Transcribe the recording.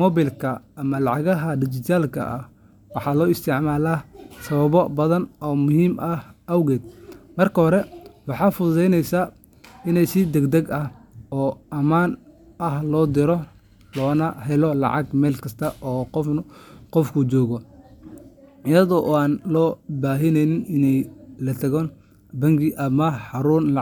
moobilka ama lacagaha dijitaalka ah waxaa loo isticmaalaa sababo badan oo muhiim ah awgood. Marka hore, waxay fududeyneysaa in si degdeg ah oo ammaan ah loo diro loona helo lacag meel kasta oo qofku joogo, iyada oo aan loo baahnayn in la tago bangi ama xarun